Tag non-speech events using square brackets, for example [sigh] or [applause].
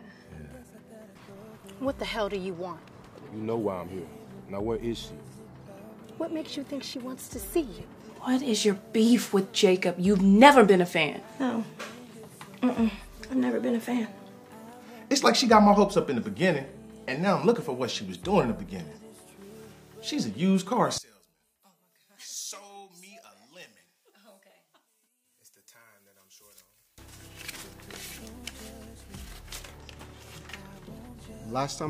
What the hell do you want? You know why I'm here. Now where is she? What makes you think she wants to see you? What is your beef with Jacob? You've never been a fan. No. Mm-mm. I've never been a fan. It's like she got my hopes up in the beginning, and now I'm looking for what she was doing in the beginning. She's a used car salesman. Oh my God. Sold me a lemon. [laughs] Okay. It's the time that I'm short on. Last time